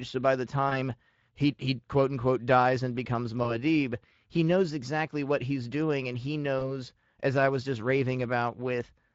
so by the time he he quote unquote dies and becomes Muad'Dib he knows exactly what he's doing and he knows as I was just raving about with